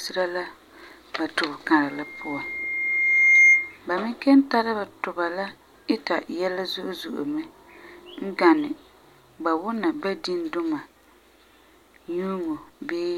yɛsera la ba tubekara la puan. Ba me kelum tara ba tuba la ita yɛla zo'e zo'e mɛ gaŋɛ ba wuna ba dinduma nyuuŋo bii